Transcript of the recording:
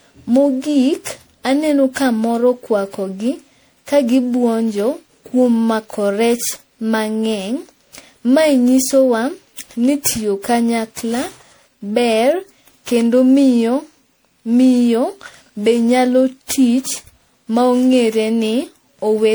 Mogik, aneno ka mo okwakogi kagibwonjo kuom mako rech mang'eny. Mae nyisowa ni tiyo kanykala ber kendo miyo, miyo be nyalo tich ma ong'ere ni owete